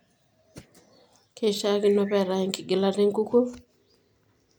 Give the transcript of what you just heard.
Keishiakino pee eetae enkigilata enkukuo?